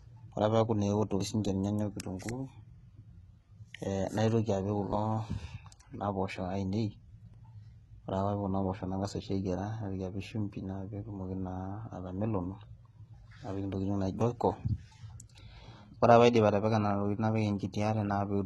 oree peeku naa eoto irnyanya oo kitungu naitoki apik kulo kuna poosho ainei oree ake paapik kuna poosho ainei nangasa aisho eyiara naitoki apik shumpi peetumoki naa atameleno napik intokiting naijo roiko oree ake paidip atipika nena tokiting napik enkiti are naa petum